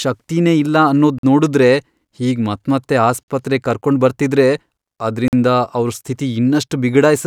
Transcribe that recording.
ಶಕ್ತಿನೇ ಇಲ್ಲ ಅನ್ನೋದ್ ನೋಡುದ್ರೆ ಹೀಗ್ ಮತ್ಮತ್ತೆ ಆಸ್ಪತ್ರೆಗ್ ಕರ್ಕೊಂಡ್ ಬರ್ತಿದ್ರೆ ಅದ್ರಿಂದ ಅವ್ರ್ ಸ್ಥಿತಿ ಇನ್ನಷ್ಟ್ ಬಿಗಡಾಯ್ಸತ್ತೆ